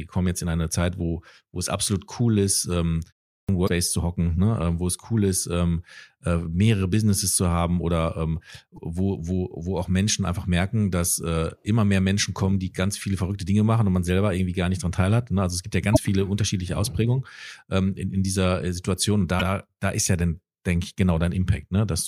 wir kommen jetzt in eine Zeit, wo, wo es absolut cool ist, ähm, in einem Workspace zu hocken, ne? ähm, wo es cool ist, ähm, äh, mehrere Businesses zu haben oder ähm, wo, wo, wo auch Menschen einfach merken, dass äh, immer mehr Menschen kommen, die ganz viele verrückte Dinge machen und man selber irgendwie gar nicht dran teilhat. Ne? Also es gibt ja ganz viele unterschiedliche Ausprägungen ähm, in, in dieser äh, Situation. da, da, da ist ja dann denke ich, genau dein Impact, ne? dass